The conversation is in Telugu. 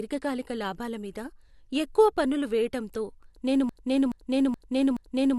దీర్ఘకాలిక లాభాల మీద ఎక్కువ పన్నులు వేయటంతో నేను